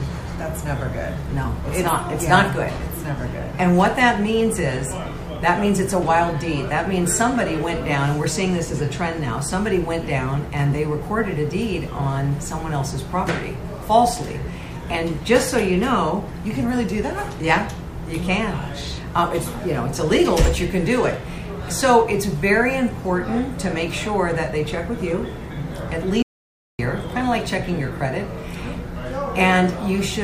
That's never good. No, it's, it's not. It's yeah, not good. It's never good. And what that means is that means it's a wild deed. That means somebody went down, and we're seeing this as a trend now. Somebody went down and they recorded a deed on someone else's property falsely. And just so you know, you can really do that. Yeah, you can. Uh, it's you know it's illegal, but you can do it. So it's very important to make sure that they check with you at least year, kind of like checking your credit and you should